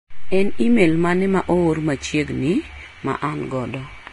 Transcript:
En imel mane ma oor machiegni ma an godo?